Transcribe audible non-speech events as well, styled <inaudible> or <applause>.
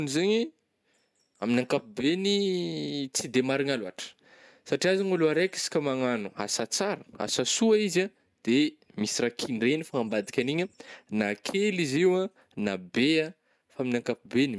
zegny, amin'ny akabobeny <hesitation> tsy de marigna loatra satria zao ny olo araika isaka magnano asa tsara, asa soa izy ah de misy raha kindregny fôgna ambadika an'igny ah, na kely izy io ah na be ah, fa amin'ny akapobeagny